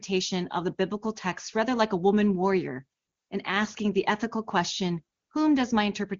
interpretation of the biblical text rather like a woman warrior and asking the ethical question whom does my interpretation